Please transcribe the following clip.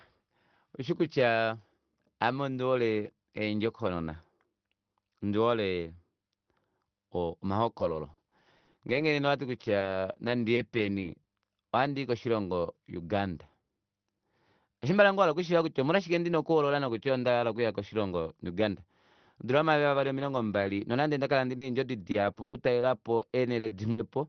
oushikutya ame ondihole eendjokonona ondihole omahokololo ngenge nene owati kutya nandiye peni ohandii koshilongo uganda kashimba wahala okushiiva kutya omolwashike ndina okuhoolola okuya koshilongo uganda odula yomayovi eli avali nomilongo mbali nonande ndali ndina eendjodi dihapu okutalelapo eenele dimwepo